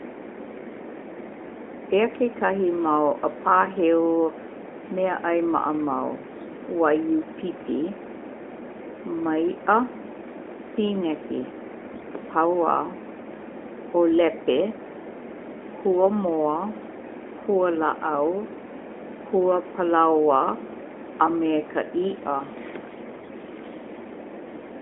Eia kekahi mau pāheu meaʻai maʻamau-waiūpipi, maiʻa, pineki, paua, ʻōlepe, hua moa, hua laʻau, hua palaoa, a me ka iʻa.